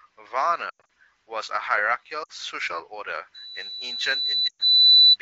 Varna was a hierarchical social order in ancient India,